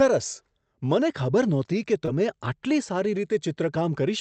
સરસ! મને ખબર નહોતી કે તમે આટલી સારી રીતે ચિત્રકામ કરી